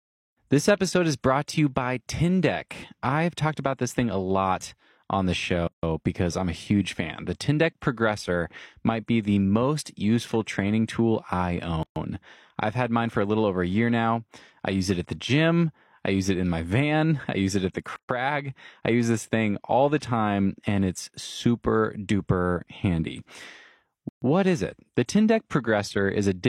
This episode is brought to you by Tindeq. I've talked about this thing a lot on the show because I'm a huge fan. The Tindeq Progressor might be the most useful training tool I own. I've had mine for a little over a year now. I use it at the gym. I use it in my van. I use it at the crag. I use this thing all the time, and it's super duper handy. What is it? The Tindeq Progressor is a